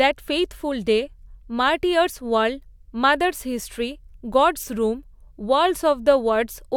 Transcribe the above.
that faithful day, martyrs wall, mothers history, gods room, world of the words